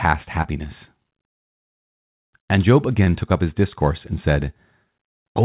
past happiness. And Job again took up his discourse and said, Oh,